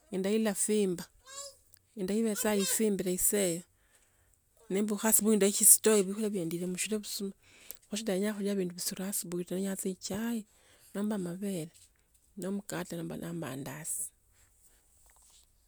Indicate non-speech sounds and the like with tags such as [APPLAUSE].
enda ilafimba, [NOISE] enda ilafimbila vusa iteye, nambukha asubui ndeshistoye vyakhulya ndele mushele msu kwashidanya khulya vindu visiro subui taa naye tsa echai nomba amavere no mkate nomba maandasi.